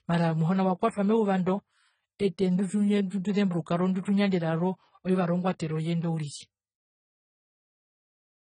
mara muhuna wakwatwa meyuva ndo ete ndituzemburuka nditunjanderaro meyuva rongwateroye ndo uriri.